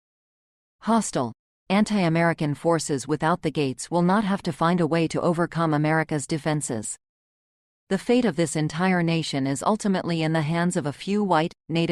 Hostile, anti-American forces without the gates will not have to find a way to overcome America's defenses. The fate of this entire nation is ultimately in the hands of a few white, native